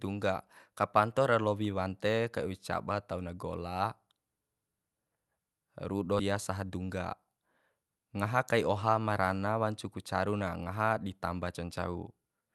dungga kapanto ra lowi wante kai oi caba tau na gola ru'u doco sia saha dungga ngaha kai oha ma rana wancu ku caru na ngaha di tamba ncancau